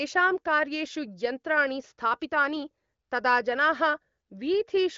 तेषां कार्येषु यन्त्राणि स्थापितानि तदा जनाः वीथिषु